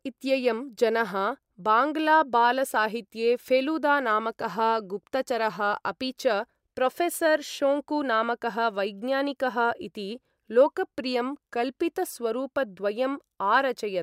इत्ययं जनः बाङ्गलाबालसाहित्ये फेलूदा नामकः गुप्तचरः अपि च प्रोफेसर् शोङ्कु नामकः वैज्ञानिकः इति लोकप्रियं कल्पितस्वरूपद्वयम् आरचयत्।